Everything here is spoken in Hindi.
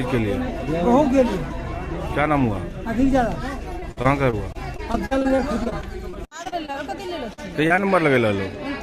चीज के लिए गेहूँ के लिए क्या नाम हुआ अधिक ज्यादा कहाँ का हुआ अब जल में खुदिया तो यह नंबर लगे लो उनतीसे